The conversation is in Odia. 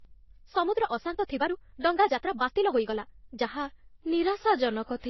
ସମୁଦ୍ର ଅଶାନ୍ତ ଥିବାରୁ ଡଙ୍ଗା ଯାତ୍ରା ବାତିଲ ହୋଇଗଲା, ଯାହା ନିରାଶାଜନକ